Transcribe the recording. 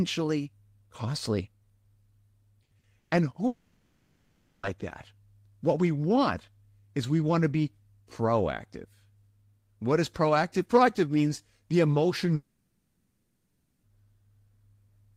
costly. And who like that? What we want is we want to be proactive. What is proactive? Proactive means the emotion